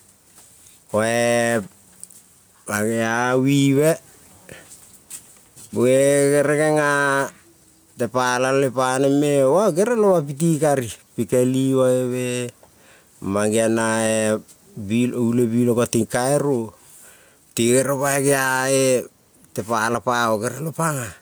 koe mange-a vive muge gere genga te pala le paneng-me oma gerel oma piti kari, pike ivaime mang-geong nae bil ule biloko ting kairo, te gere bai geae te pala pamo gerel o-pang-a.